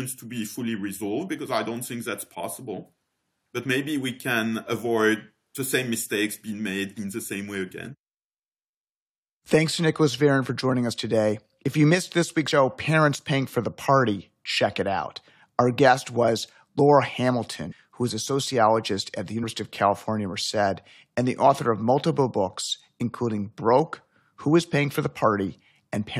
to be fully resolved because I don't think that's possible. But maybe we can avoid the same mistakes being made in the same way again. Thanks to Nicolas Véron for joining us today. If you missed this week's show, Parents Paying for the Party, check it out. Our guest was Laura Hamilton, who is a sociologist at the University of California, Merced, and the author of multiple books, including Broke, Who is Paying for the Party, and